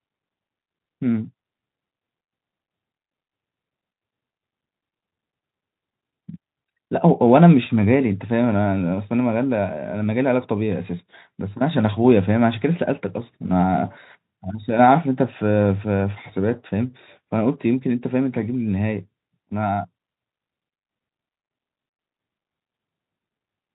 مم. لا هو هو انا مش مجالي انت فاهم انا أنا- اصل انا مجال انا مجالي علاج طبيعي اساسا بس انا عشان اخويا فاهم عشان كده سالتك اصلا انا عشان انا عارف إن انت في في في حسابات فاهم فانا قلت يمكن انت فاهم انت هتجيب لي النهايه انا